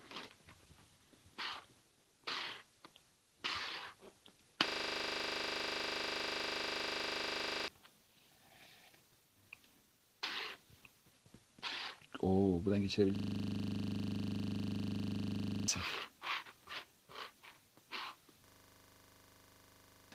Oo, buradan geçirebilecek Maalesef.